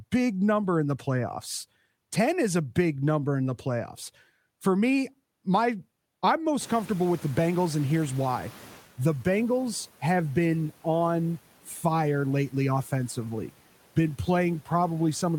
big number in the playoffs. 10 is a big number in the playoffs. For me, my I'm most comfortable with the Bengals and here's why. The Bengals have been on fire lately offensively. Been playing probably some of